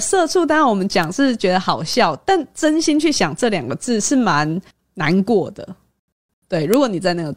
“社畜”，当然我们讲是觉得好笑，但真心去想这两个字是蛮难过的。对，如果你在那个